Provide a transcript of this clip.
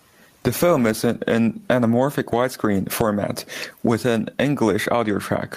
The film is in anamorphic widescreen format with an English audiotrack.